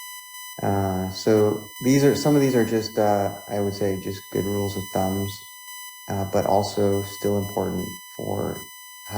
Uh, so these are some of these are just uh, I would say just good rules of thumbs, uh, but also still important for